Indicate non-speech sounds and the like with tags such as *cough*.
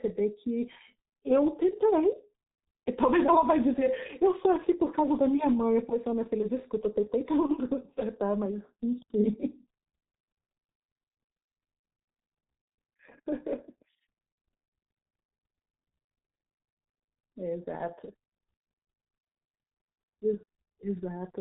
perceber que eu tentei, e talvez ela vai dizer, eu sou assim por causa da minha mãe. Eu falei assim, "Ó, minha filha, desculpa, eu tentei *laughs* tanto acertar, mas enfim. *laughs* Exato. Ex- exato.